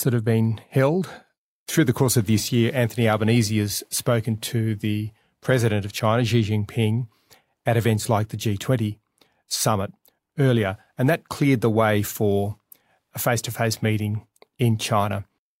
that have been held. Through the course of this year, Anthony Albanese has spoken to the president of China, Xi Jinping, at events like the G20 summit earlier. And that cleared the way for a face to face meeting in China.